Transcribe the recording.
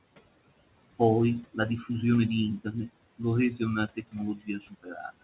Poi la diffusione di Internet lo rese una tecnologia superata.